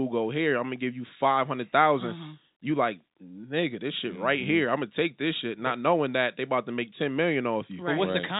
go here, I'm gonna give you five hundred uh-huh. You like nigga, this shit right here. I'm gonna take this shit, not knowing that they about to make ten million off you. Right. But what's right. the